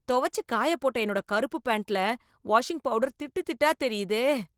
தொவைச்சு காயப் போட்ட என்னோட கறுப்பு பேன்ட்ல, வாஷிங் பவுடர் திட்டுதிட்டா தெரியுதே...